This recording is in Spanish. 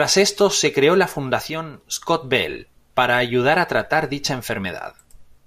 Tras esto se creó la fundación Scott Bell para ayudar a tratar dicha enfermedad.